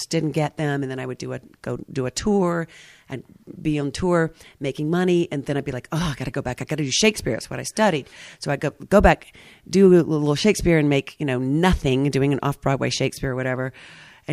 didn't get them, and then I would do a go do a tour, and be on tour making money, and then I'd be like, oh, I gotta go back, I gotta do Shakespeare. That's what I studied. So I go go back, do a little Shakespeare, and make you know nothing, doing an off Broadway Shakespeare or whatever,